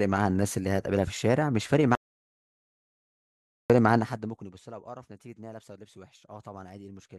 معاها الناس اللي هتقابلها في الشارع مش فارق معاها فارق معاها ان حد ممكن يبص لها بقرف نتيجه ان هي لابسه لبس وحش اه طبعا عادي ايه المشكله